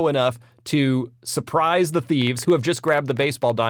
enough to surprise the thieves who have just grabbed the baseball diamond